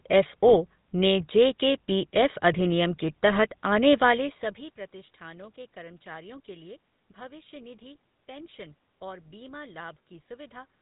F O ने J K P F अधिनियम के तहत आने वाले सभी प्रतिष्ठानों के कर्मचारियों के लिए भविष्य निधि, पेंशन और बीमा लाभ की सुविधा